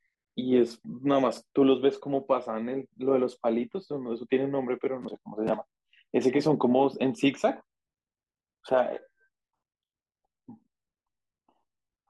Y es nada más, tú los ves como pasan el- lo de los palitos, no, eso tiene un nombre, pero no sé cómo se llama. Ese que son como en zigzag, o sea,